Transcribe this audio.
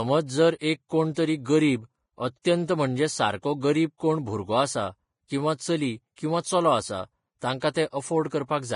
समज जर एक कोण तरी गरीब अत्यंत म्हणजे सारको गरीब कोण भुरगो आसा किंवा चली किंवा चलो आसा, तांकां ते अफोर्ड करपाक